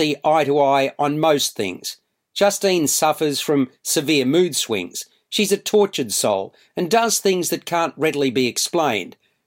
see eye to eye on most things. Justine suffers from severe mood swings. She's a tortured soul and does things that can't readily be explained.